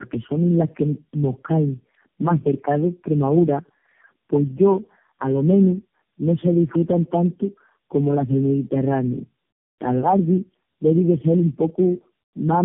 porque sonin las que mos cain más cerca d'Estremaúra, pos, yo alo menus, no se desfrutan tantu comu las del mediterraniu. L'Algarvi devi de sel un pocu